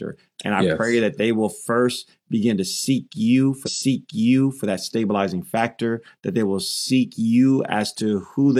And I yes. pray that they will first begin to seek you for that stabilizing factor, that they will seek you as to who